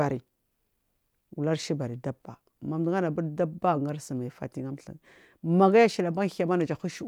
ular shubari ɗaba ma mɗugu anu aburi ɗaba auyi angari ndur mai fitiga thllaguyi magu ayashili ban ma hiya